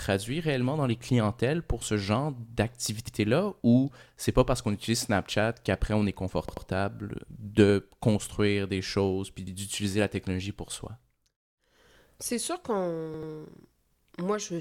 traduit réellement dans les clientèles pour ce genre d'activité-là ou c'est pas parce qu'on utilise Snapchat qu'après on est confortable de construire des choses puis d'utiliser la technologie pour soi? C'est sûr qu'on. Moi, je